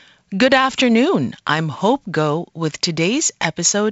Good afternoon. I'm Hope Go with today's episode